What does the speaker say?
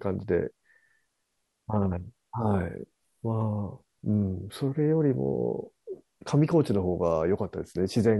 感じで。はい。はい。まあ、うん。それよりも、上高地の方が良かったですね。自然